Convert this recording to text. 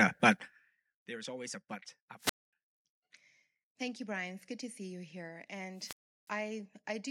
but there is always a but after Thank you, Brian. It's good to see you here. And I, I do